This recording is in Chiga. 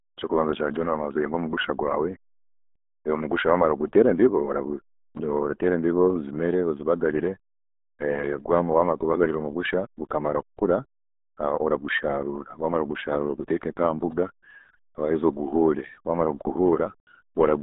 ekyokubanza kyabyoona orabanza ohinge omugusha gwaawe, reero omugusha waamara kuteera embibo, ora- orateera embibo zaawe, zimere, ozibagarire, wamara kubagarira omugusha, gukamara kukura, oragusharuura, oguteeke nka ahambuga, oheze oguhuure, wamara oguhuure, waheza kuguhuura